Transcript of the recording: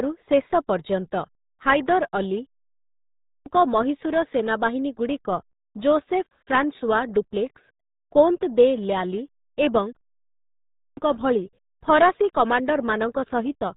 ଶେଷ ପର୍ଯ୍ୟନ୍ତ, ହାଇଦର୍ ଅଲ୍ଲୀ ତାଙ୍କ ମହୀଶୂର ସେନାବାହିନୀଗୁଡ଼ିକ Joseph François Dupleix, Comte de Lally ଏବଂ ବୁସିଙ୍କ ଭଳି ଫରାସୀ କମାଣ୍ଡରମାନଙ୍କ ସହିତ